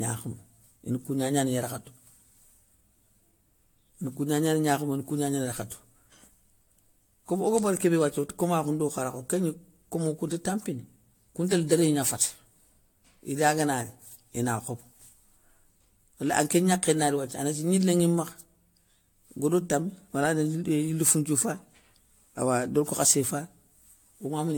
gnakhamé, ine kougna gnana yarkhatou, ine kougna gnana gnakhamou ine kougna gnana yarkhatou. Kom oga bar kébé wathia oti komakhou ndokharkho kégni komo kounta tampini kountélé déré gna fata, idaganari, ina khobo wala anké gnakhé nari wathia anati gnilé nŋi makha, godo tami, marada yilé yilou founthiou fay awa dolko khassé fayi, omama ni